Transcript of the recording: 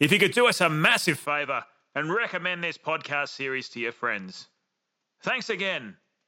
if you could do us a massive favour and recommend this podcast series to your friends. Thanks again.